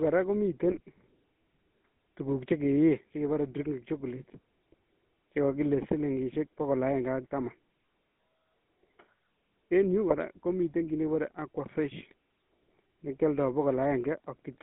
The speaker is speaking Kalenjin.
kora komiten tuguk Che keyee chekebore drinking chocolate chekokile silingisiek Bogol agenge ak Taman. Miten kora kit nekekureen aquafresh nekioldo bogol agenge ak tibtem.